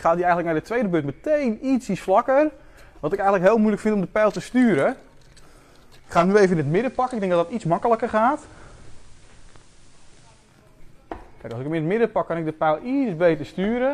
gaat hij eigenlijk naar de tweede beurt meteen iets, iets vlakker. Wat ik eigenlijk heel moeilijk vind om de pijl te sturen. Ik ga hem nu even in het midden pakken. Ik denk dat dat iets makkelijker gaat. Kijk, als ik hem in het midden pak, kan ik de pijl iets beter sturen.